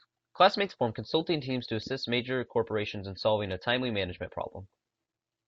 Classmates form consulting teams to assist major corporations in solving a timely management problem.